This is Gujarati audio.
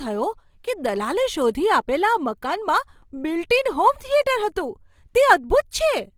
થયો કે દલાલે શોધી આપેલા આ મકાનમાં બિલ્ટ ઇન હોમ થિયેટર હતું. તે અદ્ભુત છે!